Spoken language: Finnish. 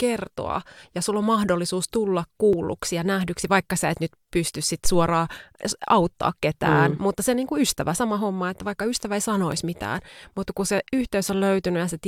kertoa ja sulla on mahdollisuus tulla kuulluksi ja nähdyksi, vaikka sä et nyt pysty sit suoraan auttaa ketään, mm. mutta se niin kuin ystävä, sama homma, että vaikka ystävä ei sanoisi mitään, mutta kun se yhteys on löytynyt ja sä